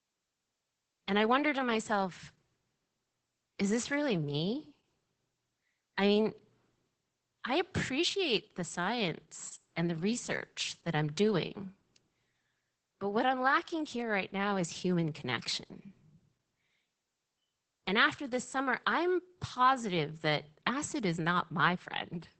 And I wonder to myself, is this really me? I mean, I appreciate the science and the research that I'm doing. But what I'm lacking here right now is human connection. And after this summer, I'm positive that acid is not my friend.